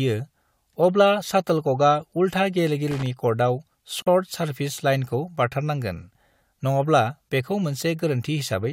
बुयो, अब्ला शाटोलकका उल्था गेलेगिरिनि क'र्टआव शर्ट सार्भिस लाइनखौ बारथारनांगोन, नङाब्ला बेखौ मोनसे गोरोन्थि हिसाबै